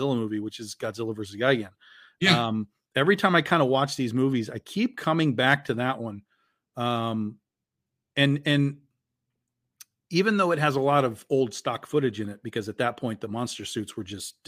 movie, which is Godzilla versus Gigan. Yeah. Um, every time I kind of watch these movies, I keep coming back to that one. Um, and and even though it has a lot of old stock footage in it, because at that point the monster suits were just